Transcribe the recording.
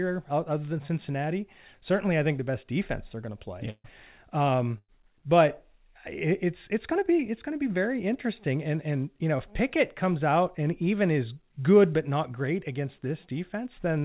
year other than cincinnati certainly i think the best defense they're going to play yeah um, but it's it's going to be it's going to be very interesting. And and you know, if Pickett comes out and even is good but not great against this defense, then